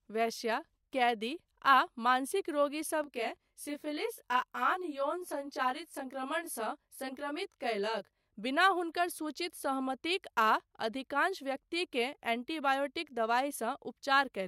वेश्या, कैदी आ मानसिक रोगीसबकेेँ सिफिलिस आ आन यौन सञ्चारित सङ्क्रमणसँ सङ्क्रमित कयलक, बिना हुनकर सूचित सहमतिक, आ अधिकांश व्यक्तिकेँ एन्टीबायोटिक दबाइसँ उपचार